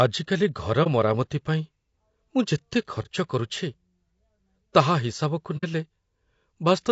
ଆଜିକାଲି ଘର ମରାମତି ପାଇଁ ମୁଁ ଯେତେ ଖର୍ଚ୍ଚ କରୁଛି, ତାହା ହିସାବକୁ ନେଲେ,